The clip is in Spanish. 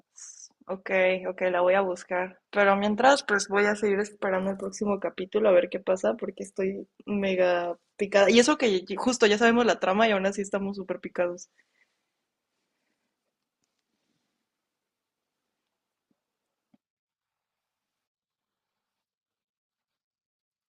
Ok, ok, la voy a buscar. Pero mientras, pues voy a seguir esperando el próximo capítulo a ver qué pasa, porque estoy mega picada. Y eso que y- justo ya sabemos la trama y aún así estamos súper picados.